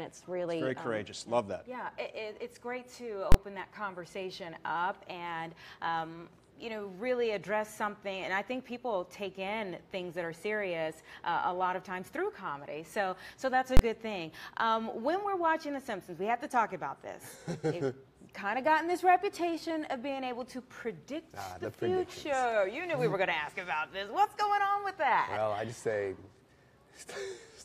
it's really it's very um, courageous love that yeah it, it, it's great to open that conversation up and um, you know, really address something. And I think people take in things that are serious uh, a lot of times through comedy. So, so that's a good thing. Um, when we're watching The Simpsons, we have to talk about this. It, Kind of gotten this reputation of being able to predict ah, the, the future. You knew we were going to ask about this. What's going on with that? Well, I just say